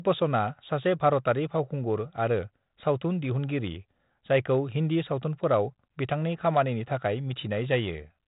बच्चना सासे भारतारि फावखुंगुर आरो सावथुन दिहुनगिरि जायखौ हिन्दी सावथुनफोराव बिथांनि खामानिनि थाखाय मिथिनाय जायो।